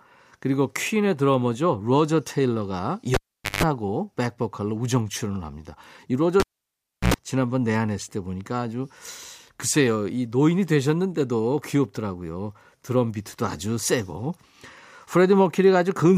그리고 퀸의 드러머죠. 로저 테일러가 하고 백보컬로 우정 출연을 합니다. 이 로저 지난번 내한했을 때 보니까 아주 글쎄요. 이 노인이 되셨는데도 귀엽더라고요. 드럼 비트도 아주 세고. 프레디 머큐리가 아주